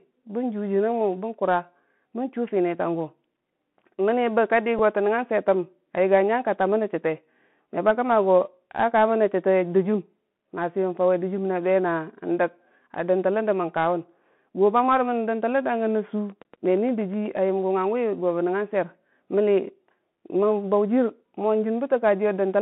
juw juniyamu bən kara, bən chu Fini ta gu, mənni bə ka dii go tə nəngnga sweitəm, a yigi a nyang ka tamən nən chite me ba kəmma go a kamən nən chite dɨjiim, mabi n'Fauwe dɨjiim na be na dig a dəntələn də mən kawun, gu ba murmən dəntələn da gən a suu, me nii dɨjii a yəm go hongu bə nəngnga sweir, mənm mən bau jir mo jin bətə ka jiya